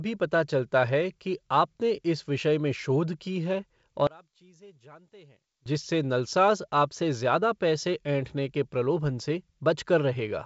भी पता चलता है कि आपने इस विषय में शोध की है और आप चीज़ें जानते हैं, जिससे नलसाज आपसे ज़्यादा पैसे ऐंठने के प्रलोभन से बच कर रहेगा।